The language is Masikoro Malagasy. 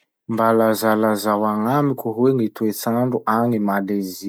Mba lazalazao agnamiko hoe gny toetsandro agny Malezia?